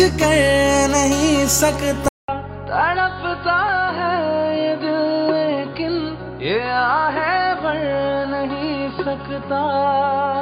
कर नहीं सकता तड़पता है ये दिल लेकिन ये आहे भर नहीं सकता